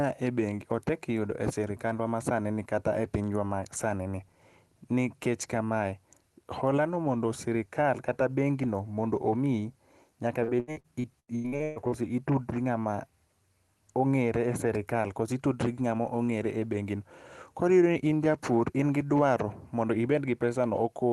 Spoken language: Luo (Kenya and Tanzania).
ya e bengi otek yudo e sirikandwa masanini kata e pinywa masanini nikech kamae, hola no mondo sirikal kata bengino mondo omiyi, nyaka bed ni ing'eyo kose itudri gi ng'ama ong'ere e sirikal kose itudri gi ng'ama ong'ere e bengino. Koro in japur in gi dwaro mondo ibed gi pesano, okonyi